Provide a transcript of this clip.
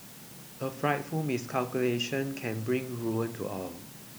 a frightful miscalculation can bring ruin to all